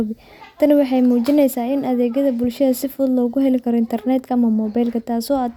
. Tani waxey mujineysaa in adegyada bulshada si fudud logu heli karo intarnetka ama mobelka taasoo ah